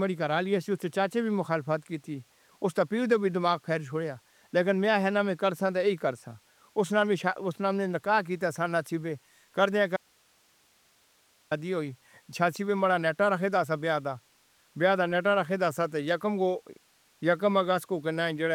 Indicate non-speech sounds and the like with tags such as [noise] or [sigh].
ماڑی گھر آلی آ سی اس دے چاچے وی مخالفت کیتی، اس دا پیو دا وی دماغ پھیر شوڑیا، لیکن میں اے ای آخیا نا کے جرساں تے اے ہو ہی کرساں۔ اس نال میں شاد، اس نال میں نکاح کیتا سا نہ سن چھیاسی بے، کردیاں، شادی ہوئیی، چھیاسی پہ ماڑا [unintelligible] بیاہ دا نٹتا رکھن پیا دا تے اسساں تے یکم کو، یکم اگست کو جننا اے، جیڑی